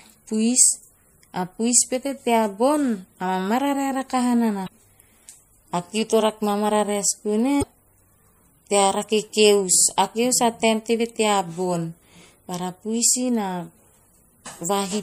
puis! A puis pete teabon, na mamararae rakaha nana. A kiu to mamararae suku nae, tea rake keus. A puis a taem teve tea bon, bara a puisi na vahipi